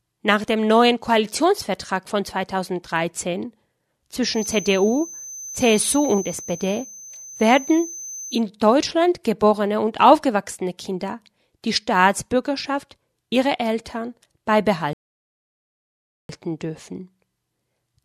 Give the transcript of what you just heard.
Nach dem neuen Koalitionsvertrag von 2013 zwischen CDU, CSU und SPD werden in Deutschland geborene und aufgewachsene Kinder die Staatsbürgerschaft ihrer Eltern beibehalten dürfen.